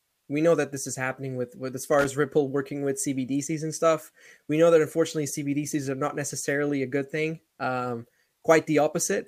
we know that this is happening with, with as far as Ripple working with CBDCs and stuff. We know that unfortunately CBDCs are not necessarily a good thing. Um, quite the opposite.